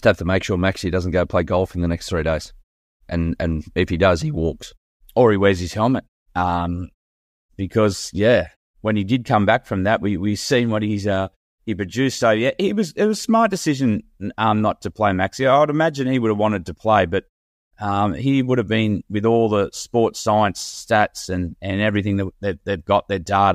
have to make sure Maxi doesn't go play golf in the next three days and and if he does, he walks or he wears his helmet. Um, because yeah, when he did come back from that, we we seen what he's uh, he produced. So yeah, it was it was a smart decision um, not to play Maxi. I would imagine he would have wanted to play, but um, he would have been with all the sports science stats and and everything that, that they've got their data.